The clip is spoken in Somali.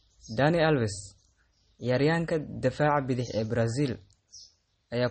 Dani Alves, ciyaaryahanka daafaca bidix ee Brazil, ayaa